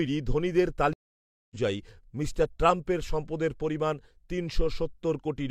তৈরি ধনীদের তালিকা অনুযায়ী মিস্টার ট্রাম্পের সম্পদের পরিমাণ তিনশো সত্তর কোটি